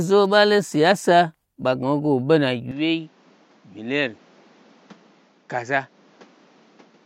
oza wo ɓa lo siya sa ɓa gna woge woɓe nnagyi wyei milliyon kaza